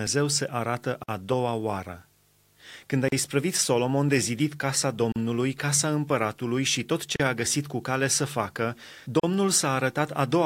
Dumnezeu se arată a doua oară. Când a isprăvit Solomon de zidit casa Domnului, casa împăratului și tot ce a găsit cu cale să facă, Domnul s-a arătat a doua